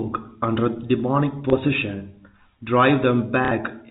under demonic possession, drive them back